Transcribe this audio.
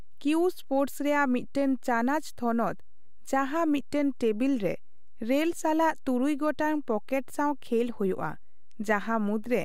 Q sports ᱨᱮᱭᱟᱜ ᱢᱤᱫᱴᱟᱝ ᱪᱟᱱᱟᱪ ᱛᱷᱚᱱᱚᱛ ᱡᱟᱸᱦᱟ ᱢᱤᱫᱴᱟᱝ ᱴᱮᱵᱤᱞᱨᱮ ᱨᱮᱞ ᱥᱟᱞᱟᱜ ᱛᱩᱨᱩᱭ ᱜᱚᱴᱟᱝ ᱯᱚᱠᱮᱴ ᱥᱟᱣ ᱠᱷᱮᱞ ᱦᱳᱭᱳᱜᱼᱟ, ᱡᱟᱸᱦᱟ ᱢᱩᱫᱨᱮ